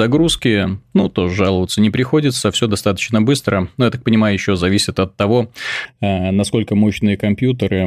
загрузки, ну, тоже жаловаться не приходится, все достаточно быстро. Но, я так понимаю, еще зависит от того, э, насколько мощные компьютеры